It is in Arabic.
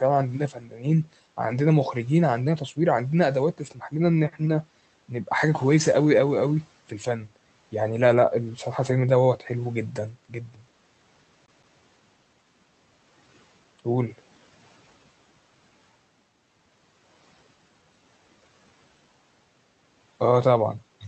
فعلا عندنا فنانين عندنا مخرجين عندنا تصوير عندنا ادوات تسمح لنا ان احنا نبقى حاجة كويسة قوي قوي قوي في الفن يعني لا لا بصراحة الفيلم ده وقت حلو جدا جدا قول اه طبعا